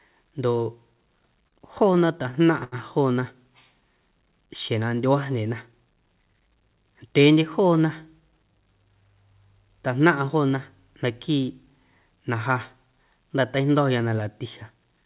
ndoꞌ joona tajnaⁿꞌa joona xjeⁿ na ndyuandyena, ndyeendye joona tajnaⁿꞌa joona naquiiꞌ na ja jnda̱ teijndo̱ya na lati ja